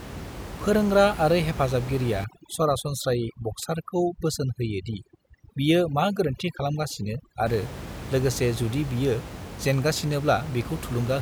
फोरोंग्रा आरो हेफाजाबगिरिया सरासनस्रायै बक्सारखौ बोसोन होयो दि बियो मा गोरोन्थि खालामगासिनो आरो लोगोसे जुदि बियो जेनगासिनोब्ला बिखौ थुलुंगा